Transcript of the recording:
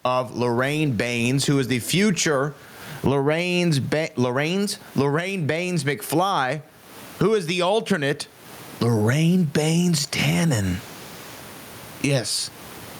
of Lorraine Baines, who is the future Lorraine's ba- Lorraine's Lorraine Baines McFly, who is the alternate Lorraine Baines Tannen. Yes.